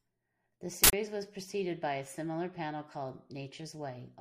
The series was preceded by a similar panel called "Nature's Way",